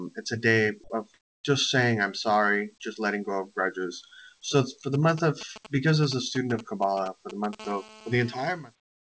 it's a day of just saying I'm sorry, just letting go of grudges. So for the month of, because as a student of Kabbalah, for the month of, for the entire month of Virgo,